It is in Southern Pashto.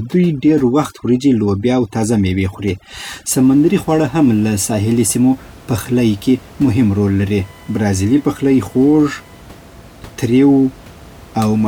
دوی ډېر وخت وريجې، لوبیا، او تازه میوې خوري. سمندري خواړه هم د ساحلي سیمو پخلی کې مهم رول لري. برازیلي پخلی خوږ، تریو او